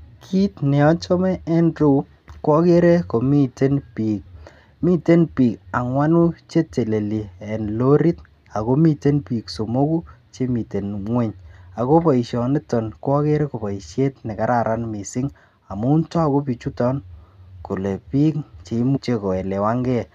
Kiit neachame reu ko agere komiten piik miten biik angwanu chetelelien lorit alkomiten biik somoku chemiten ng'weny ago boisionitot ko agere ko boisiet negararan mising amun togu bichuton kole biik cheimuche koelewangei